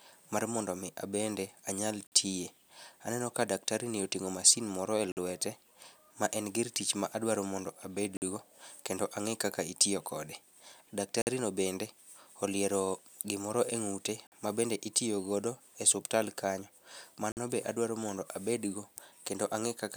mar mondo omi abende anyal tiye. Aneno ka daktarini oting'o mashin moro e lwete ma en gir tich ma adwaro mondo abedgo mondo ang'e kaka itiyo kode. Daktarino bende oliero gimoro e ng'ute mabende itiyo godo e suptal kanyo, mano be adwaro mondo abedgo kendo ang'i kaka